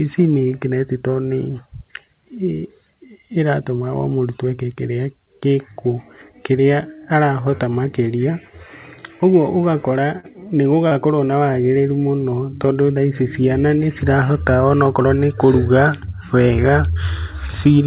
nĩ ĩngenetie tondũ nĩ iratuma o mũrutwo eke kĩrĩa arahota makĩria ũguo ũgakora ni gũgakorwo na wagĩrĩru mũno tondũ thaa ici ciana nĩ cirahota onakorwo nĩ kũruga wega cirĩ